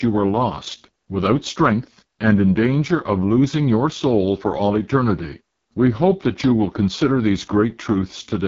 you are lost, without strength, and in danger of losing your soul for all eternity. We hope that you will consider these great truths today.